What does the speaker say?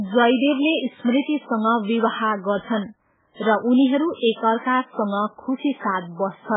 जयदेवले स्मृतिसँग विवाह गर्छन् र उनीहरू एकअर्कासँग खुसीसाथ बस्छन्।